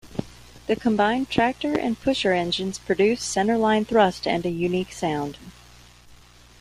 The combined tractor and pusher engines produce centerline thrust and a unique sound.